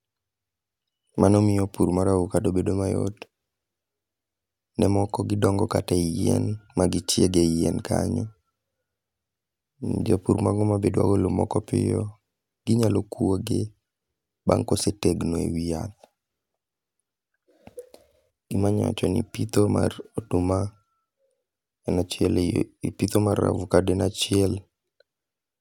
Mano miyo pur mar avocado bedo mayot. Ne moko gidongo kata e yien ma gichieg e yien kanyo. Japur mago ma be dwa golo moko piyo, ginyalo kwoge, bang' ka osetegno e wi yath. Gima anyalo wacho ni pitho mar oduma en achiel ei, pitho mar avocado en achiel